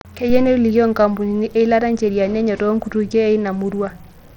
Keyieu neelikio nkampunini eilata ncheriani enye too nkutukie eina murua